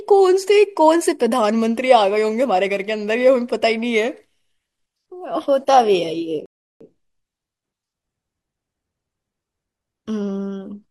कौन से कौन से प्रधानमंत्री आ गए होंगे हमारे घर के अंदर ये हमें पता ही नहीं है होता भी है ये हम्म